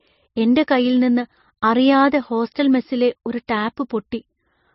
എന്‍റെ കൈയിൽ നിന്ന് അറിയാതെ ഹോസ്റ്റൽ മെസ്സിലെ ഒരു ടാപ്പ് പൊട്ടി